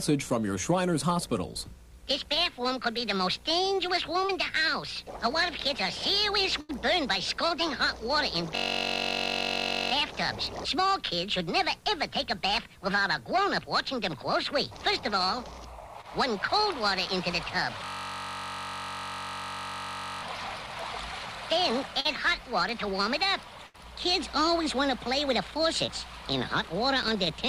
message from your Shriners Hospitals. This bathroom could be the most dangerous room in the house. A lot of kids are seriously burned by scalding hot water in bathtubs. Small kids should never ever take a bath without a grown-up watching them closely. First of all, run cold water into the tub. Then add hot water to warm it up. Kids always want to play with the faucets, and hot water on their tender